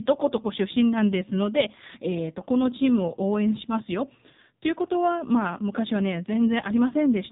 どこどこ出身なんですので、えー、とこのチームを応援しますよということはまあ昔はね全然ありませんでし